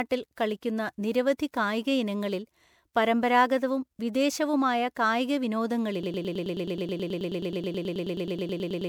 കളിക്കുന്ന നിരവധി കായിക ഇനങ്ങളിൽ, പരമ്പരാഗതവും വിദേശവുമായ കായിക വിനോദങ്ങളിൽ,